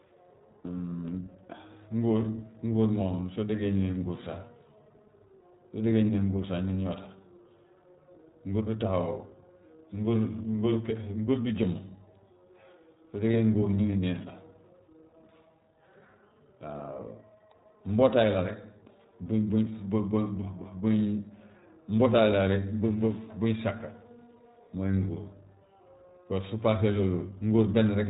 nguur, nguur moom soo déggee ñu ne nguur sax, soo déggee ñu ne nguur sax ñun ñoo tax. Nguur du taxaw, nguur, nguur ke- nguur du jëmm, soo déggee nguur ñu ni neen la. Waaw, mbootaay la rek buñ buñ bu bu bu buñ mbootaay la rek bu bu buñ sàkka, mooy nguur. Kon su paasee loolu nguur benn rek